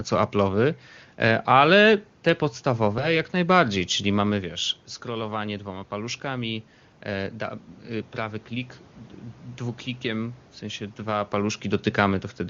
co Apple'owy, ale te podstawowe jak najbardziej, czyli mamy, wiesz, scrollowanie dwoma paluszkami, E, da, e, prawy klik, dwuklikiem, w sensie dwa paluszki dotykamy, to wtedy